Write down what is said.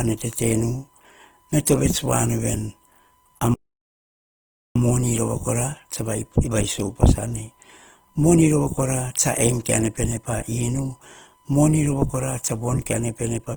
pane tete nu, ene to vets voa nuveni a moni rova kora tsa va iso upas ane. Moni rava kora tsa en ka ene pene pa inu. Moni rova kora, tsa von kaene pene pa